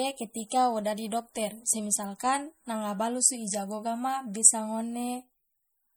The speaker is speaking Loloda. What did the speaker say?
ketika wo dadi dokter semisalkan nanga balusu ijagogama bisa ngone